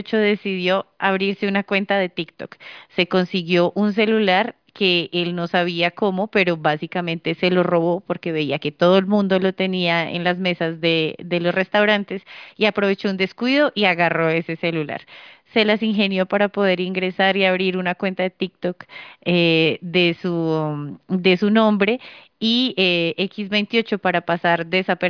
decidió abrirse una cuenta de TikTok se consiguió un celular que él no sabía cómo, pero básicamente se lo robó porque veía que todo el mundo lo tenía en las mesas de, de los restaurantes y aprovechó un descuido y agarró ese celular. Se las ingenió para poder ingresar y abrir una cuenta de TikTok eh, de su, um, de su nombre y eh, X28 para pasar